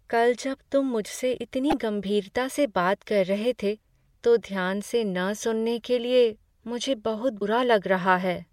कल जब तुम मुझसे इतनी गंभीरता से बात कर रहे थे तो ध्यान से न सुनने के लिए मुझे बहुत बुरा लग रहा है।